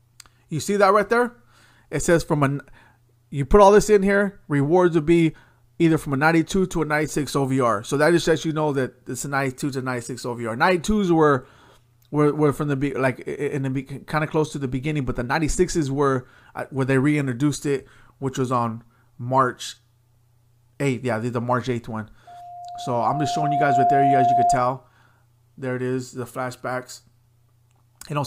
You see that right there? It says from an you put all this in here, rewards would be either from a 92 to a 96 OVR. So that just lets you know that it's a 92 to 96 OVR. 92s were were, were from the be like in the kind of close to the beginning, but the 96s were uh, where they reintroduced it, which was on March 8th. Yeah, the March 8th one. So I'm just showing you guys right there. You guys, you could tell. There it is, the flashbacks. It don't